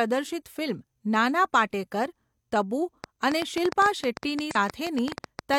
પ્રદર્શિત ફિલ્મ નાના પાટેકર, તબુ અને શિલ્પા શેટ્ટીની સાથેની